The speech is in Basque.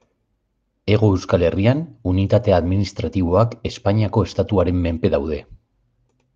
Hego Euskal Herrian, unitate administratiboak Espainiako estatuaren menpe daude.